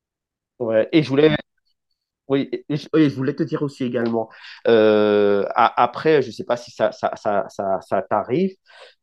ouais. Et je voulais, oui, et je, et je voulais te dire aussi également, euh, a- après, je sais pas si ça, ça, ça, ça, ça t'arrive,